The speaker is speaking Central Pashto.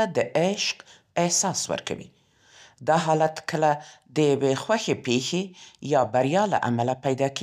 د عشق احساس ورکوي. دا حالت کله د یوې خوښې پېښې یا بریا له امله پیدا